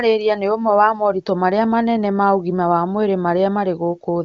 malaria nĩ ũmwe wa moritũ marĩa manene ma ũgima wa mwĩrĩ marĩa marĩ gũkũ